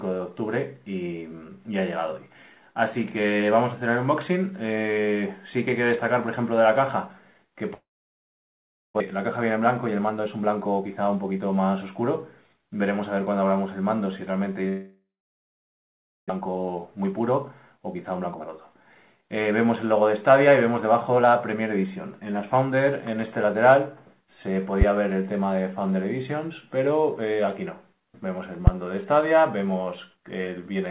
de octubre y, ha llegado hoy. Así que vamos a hacer el unboxing. Eh, sí que hay que destacar, por ejemplo, de la caja que la caja viene en blanco y el mando es un blanco quizá un poquito más oscuro. Veremos a ver cuando abramos el mando si realmente hay blanco muy puro o quizá un blanco más roto. Eh, vemos el logo de Stadia y vemos debajo la Premier Edition. En las Founder, en este lateral, se podía ver el tema de Founder Editions, pero eh, aquí no. Vemos el mando de Stadia, vemos que viene